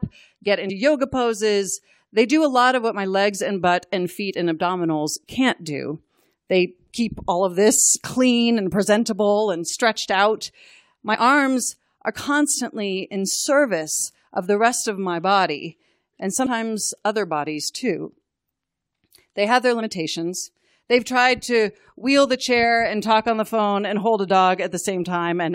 get into yoga poses. They do a lot of what my legs and butt and feet and abdominals can't do. They keep all of this clean and presentable and stretched out. My arms are constantly in service of the rest of my body and sometimes other bodies too. They have their limitations. They've tried to wheel the chair and talk on the phone and hold a dog at the same time and